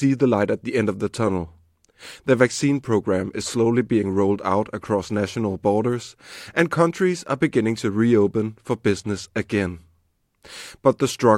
see the light at the end of the tunnel. The vaccine program is slowly being rolled out across national borders, and countries are beginning to reopen for business again. But the struggle